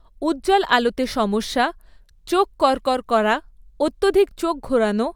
উজ্জ্বল আলোতে সমস্যা, চোখ করকর করা, অত্যধিক চোখ ঘোরানো